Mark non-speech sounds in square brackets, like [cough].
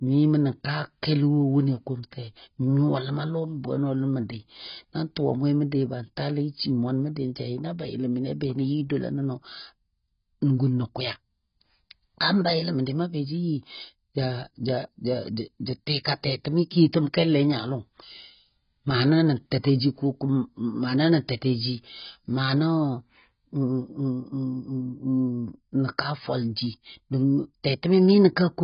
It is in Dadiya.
Mi mə nə kaa kel wo a wʊnɨ a komsa n nyuwa ləma lɔ bwenɔli məndi nan tuwa mwemo be ban tali n shi mwan məndi jai na bayɨləm məndi a be nən yɨ dwala nəno nən gun nə kwiya. Kaam bayɨləm məndi ma be jə yɨ jə ja [hesitation] tika tɛtɛmi kiyotəm kele a nyanga lɔng ma na nən tɛtɛji nano [hesitation] nən kaa fwalji don tɛtɛmi nən kaa